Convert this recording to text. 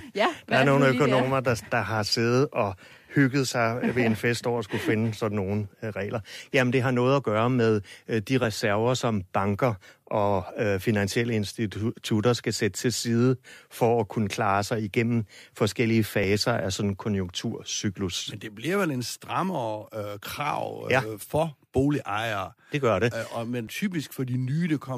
ja, der er, er nogle økonomer, der, der har siddet og hyggede sig ved en fest over at skulle finde sådan nogle øh, regler. Jamen, det har noget at gøre med øh, de reserver, som banker og øh, finansielle institutter skal sætte til side for at kunne klare sig igennem forskellige faser af sådan en konjunkturcyklus. Men det bliver vel en strammere øh, krav øh, ja. for boligejere. Det gør det. Øh, og, men typisk for de nye, der kommer